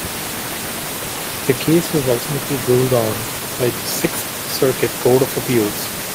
The case was ultimately ruled on by the Sixth Circuit Court of Appeals.